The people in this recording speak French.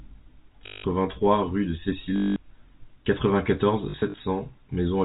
quatre-vingt-trois rue de Cécile, quatre-vingt-quatorze, sept cents,